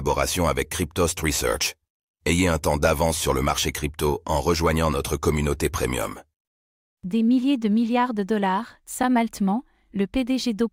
collaboration avec Cryptost Research. Ayez un temps d'avance sur le marché crypto en rejoignant notre communauté premium. Des milliers de milliards de dollars, Sam Altman, le PDG